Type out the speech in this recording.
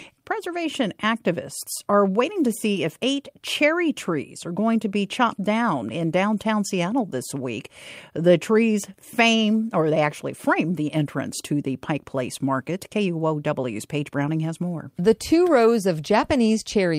conservation activists are waiting to see if eight cherry trees are going to be chopped down in downtown Seattle this week. The trees fame, or they actually frame the entrance to the Pike Place Market. KUOW's Paige Browning has more. The two rows of Japanese cherry